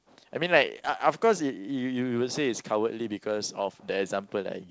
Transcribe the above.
I mean like of of course you you would say it's cowardly because of the example that I